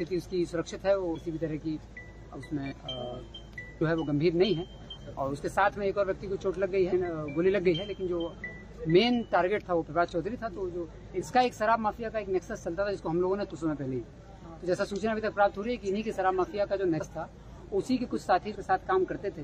स्थिति उसकी सुरक्षित है वो किसी भी तरह की उसमें जो है वो गंभीर नहीं है और उसके साथ में एक और व्यक्ति को चोट लग गई है लेकिन गोली लग गई है लेकिन जो मेन टारगेट था वो प्रभात चौधरी था तो जो इसका एक शराब माफिया का एक नेक्सस चलता था जिसको हम लोगों ने कुछ समय पहले ही जैसा सूचना अभी तक प्राप्त हो रही है कि इन्हीं के शराब माफिया का जो नेक्सस था उसी के कुछ साथी उसके साथ काम करते थे